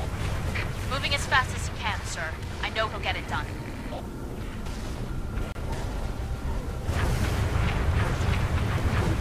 Moving as fast as he can, sir. I know he'll get it done.